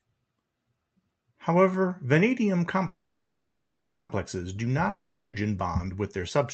However, vanadium complexes do not hydrogen bond with their